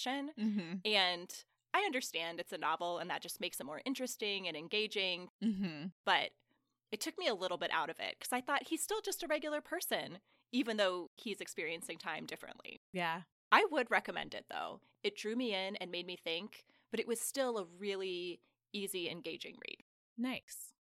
Mm-hmm. And I understand it's a novel and that just makes it more interesting and engaging. Mm-hmm. But it took me a little bit out of it because I thought he's still just a regular person, even though he's experiencing time differently. Yeah. I would recommend it though. It drew me in and made me think, but it was still a really easy, engaging read. Nice.